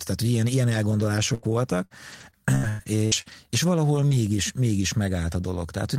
Tehát, hogy ilyen, ilyen elgondolások voltak, és, és valahol mégis, mégis megállt a dolog. Tehát, hogy